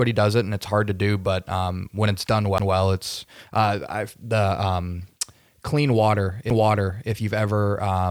does it, and it's hard to do, but um, when it's done well, it's uh, I've, the um, clean water. If you've ever